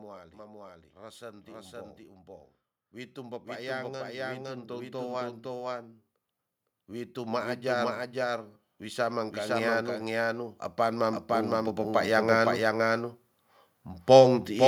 mamoali resen ti umpou witum pepayangen witum ton toan witum ajar wi saman kangeanu e paman um pepepayangan mpong